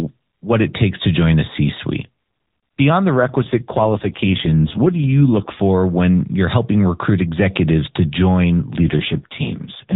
what it takes to join a C-suite. Beyond the requisite qualifications, what do you look for when you're helping recruit executives to join leadership teams? And